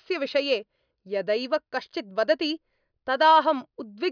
विषये यदैव कश्चित् वदति तदाहं